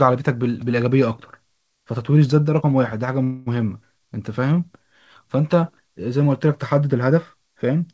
على بيتك بال... بالايجابيه اكتر فتطوير الذات ده رقم واحد ده حاجه مهمه انت فاهم فانت زي ما قلت لك تحدد الهدف فاهم